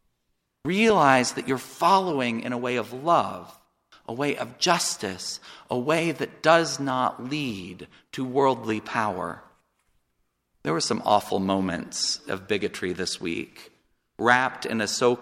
realize that you're following in a way of love, a way of justice, a way that does not lead to worldly power. There were some awful moments of bigotry this week, wrapped in a so